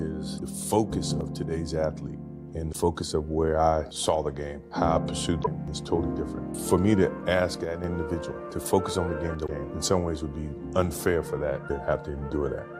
is the focus of today's athlete and focus of where I saw the game, how I pursued game is totally different. For me to ask an individual to focus on the game the game, in some ways would be unfair for that to have to endure that.